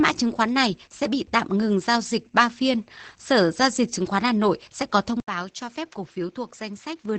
mã chứng khoán này sẽ bị tạm ngừng giao dịch 3 phiên. Sở Giao dịch Chứng khoán Hà Nội sẽ có thông báo cho phép cổ phiếu thuộc danh sách vừa